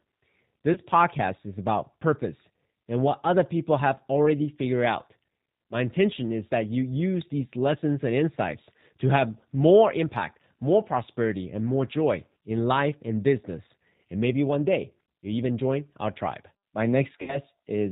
This podcast is about purpose and what other people have already figured out. My intention is that you use these lessons and insights to have more impact, more prosperity, and more joy in life and business. And maybe one day you even join our tribe. My next guest is